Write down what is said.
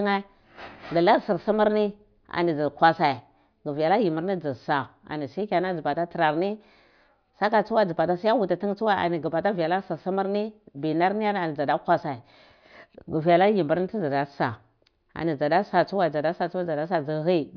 dza